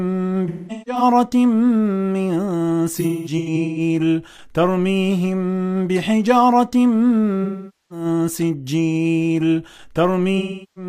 بحجارة من سجيل ترميهم بحجارة حجارة من سجيل ترميهم